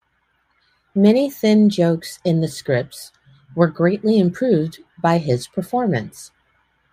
Many thin jokes in the scripts were greatly improved by his performance.